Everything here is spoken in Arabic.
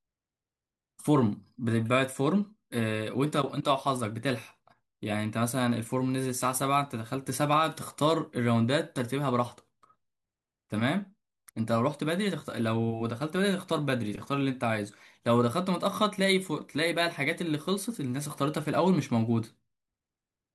فورم بتتبعت فورم آه وانت انت وحظك بتلحق يعني انت مثلا الفورم نزل الساعه 7 انت دخلت 7 تختار الراوندات ترتيبها براحتك تمام انت لو رحت بدري تخت... لو دخلت بدري تختار بدري تختار اللي انت عايزه لو دخلت متأخر تلاقي فوق... تلاقي بقى الحاجات اللي خلصت اللي الناس اختارتها في الأول مش موجودة